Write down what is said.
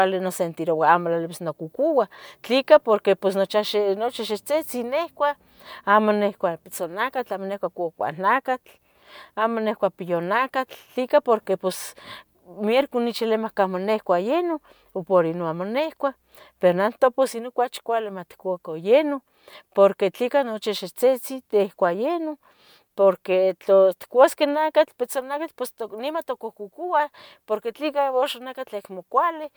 mo sentiroua amo tlailibis nucocoua, tlica porque pos nocchi axi xiutzintli nihcuac, amo nihcua pitzonacatl, amo nihcua cuaconacatl, amo nihcua piyunacatl, ¿tleca porque pos in mierico niuqui nechiluia macamo nihcu yeh non ipor ino amo nihcua. Pero neh nictoua ocachi cuali matcuaca yeh non, porque tleca, nochi xiutzitzi ticua yeh non porque tla itcuasque nacatl, pitzonacatl pos to nima tucucuah, porque tleca axan in nacatl acmo cuali